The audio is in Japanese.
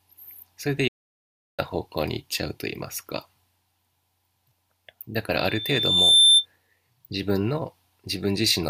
それでな方向に行っちゃうと言いますか。だからある程度もう自分の、自分自身の